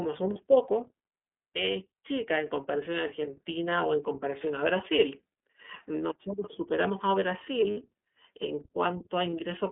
como somos pocos, es chica en comparación a Argentina o en comparación a Brasil. Nosotros superamos a Brasil en cuanto a ingreso